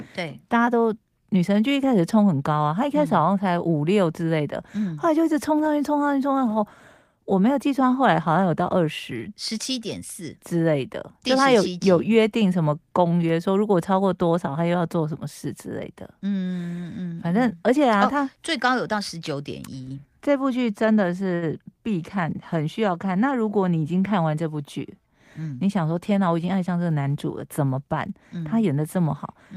对，大家都。女神就一开始冲很高啊，她一开始好像才五六之类的，嗯，后来就一直冲上去，冲上去，冲上去后，我没有计算，后来好像有到二十十七点四之类的，就他有有约定什么公约，说如果超过多少，他又要做什么事之类的，嗯嗯嗯嗯，反正而且啊，她最高有到十九点一，这部剧真的是必看，很需要看。那如果你已经看完这部剧，你想说天哪，我已经爱上这个男主了，怎么办？他演的这么好，